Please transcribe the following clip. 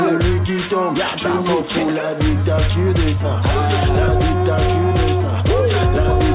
Celui qui tombe, je m'en fous La dictature de ça